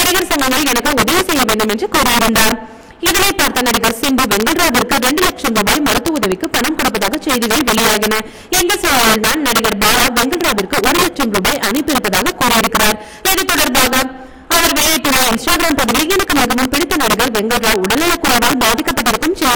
நடிகர் சங்கங்கள் எனக்கு உதவி செய்ய வேண்டும் என்று கூறியிருந்தார் இதனை பார்த்த நடிகர் சிம்பு வெங்கல்ராவிற்கு இரண்டு லட்சம் ரூபாய் மருத்துவ உதவிக்கு பணம் கொடுப்பதாக செய்திகள் வெளியாகின இந்த சூழலில் தான் நடிகர் பாலா வெங்கல்ராவிற்கு ஒரு லட்சம் ரூபாய் அனுப்பியிருப்பதாக கூறியிருக்கிறார் இது தொடர்பாக அவர் வெளியிட்டுள்ள இன்ஸ்டாகிராம் பதிவில் எனக்கு மிகவும் பிடித்த நடிகர் வெங்கல்ராவ் உடல்நலக்குறைவால் பாதிக்கப்பட்டிருக்கும் செய்தி